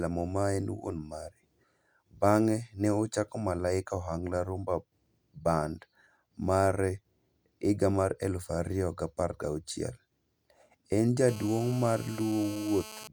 Jalamo maen wuon mare, bang'e ne ochako Malaika Ohangla Rhumba band mare higa mar elufariyo gapar gauchiel. En jaduong mar Luo wuoth